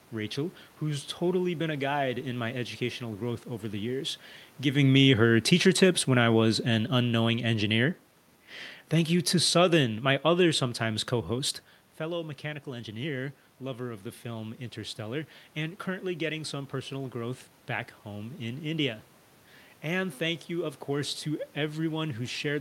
Rachel, who's totally been a guide in my educational growth over the years, giving me her teacher tips when I was an unknowing engineer. Thank you to Southern, my other sometimes co host, fellow mechanical engineer, lover of the film Interstellar, and currently getting some personal growth back home in India. And thank you, of course, to everyone who shared their